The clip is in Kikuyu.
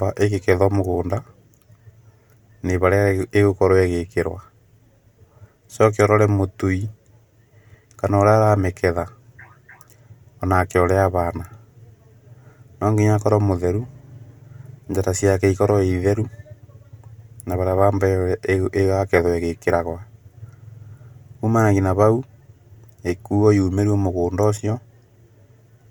ĩkĩgethwo mũgũnda nĩbarĩa ĩgũkorwo ĩgĩkĩrwo, ũcoke ũrore mũtui, kana ũrĩa aramĩketha onake ũrĩa abana. No nginya akorwo mũtheru, njara ciake ikorwo itheru na bamba ĩyo yagethwo ĩgĩkĩragwo. Kumanagia na bau ĩkuo yumĩrio mũgũnda ũcio,